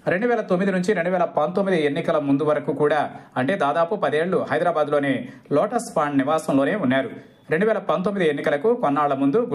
రెండు వేల తొమ్మిది నుంచి రెండు వేల పంతొమ్మిది ఎన్నికల ముందు వరకు కూడా అంటే దాదాపు పదేళ్లు హైదరాబాద్లోని లోటస్ పాండ్ నివాసంలోనే ఉన్నారు రెండు వేల పంతొమ్మిది ఎన్నికలకు కొన్నాళ్ల ముందు